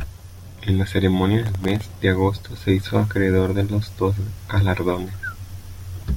En la ceremonia del mes de agosto, se hizo acreedor de los dos galardones.